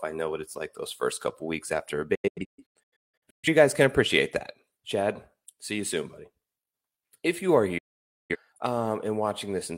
I know what it's like those first couple weeks after a baby. I'm sure you guys can appreciate that. Chad, see you soon, buddy. If you are here um, and watching this in